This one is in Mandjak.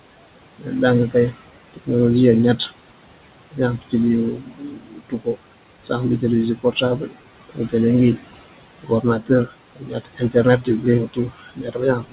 Me ndank kay tekënolosi añaţ bañaan pëcí ţí ţëko saŋ pë itilisir uportabël ngëtele ngí, ngë ordinatër añaţ enternet ngí bëliyëng tú. Añaţ bañaan